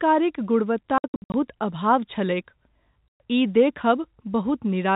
तरकारी क गुणवत्ता क बहुत अभाव छलैक ई देखब बहुत